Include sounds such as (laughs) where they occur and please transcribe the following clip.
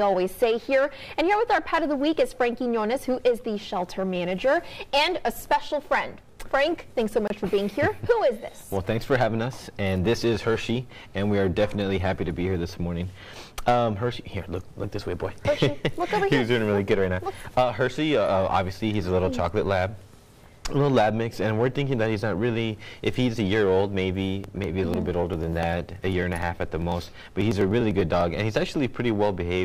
always say here. And here with our pet of the week is Frank Quiñones, who is the shelter manager and a special friend. Frank, thanks so much for being here. Who is this? Well, thanks for having us. And this is Hershey, and we are definitely happy to be here this morning. Um, Hershey, here, look, look this way, boy. Hershey, look over (laughs) here. he's doing really good right now. Uh, Hershey, uh, uh, obviously, he's a little mm-hmm. chocolate lab little lab mix, and we're thinking that he's not really, if he's a year old, maybe, maybe a little mm-hmm. bit older than that, a year and a half at the most, but he's a really good dog, and he's actually pretty well behaved.